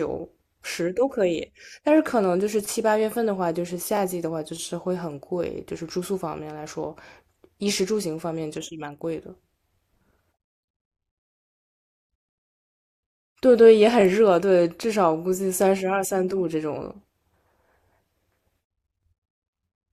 九十都可以，但是可能就是七八月份的话，就是夏季的话，就是会很贵，就是住宿方面来说，衣食住行方面就是蛮贵的。对对，也很热，对，至少估计三十二三度这种。